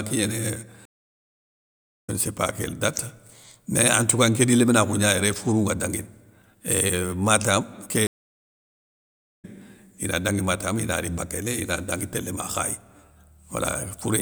kignéné ne sais pas kél date, mé nké di léminakhou gna yéré fourou nga danguini, éuuh matam ina dangui matam ina ri bakéli ina dangui télé ma khayi, wala fouré